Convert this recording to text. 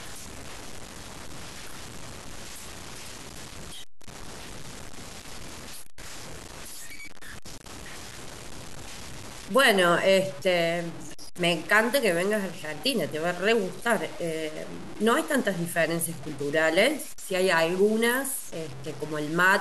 Bueno, este, me encanta que vengas a Argentina, te va a re gustar. Eh, no hay tantas diferencias culturales, si hay algunas, este, como el mate,